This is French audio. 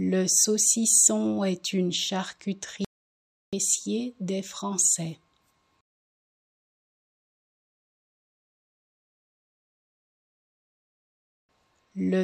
Le saucisson est une charcuterie appréciée des Français. Le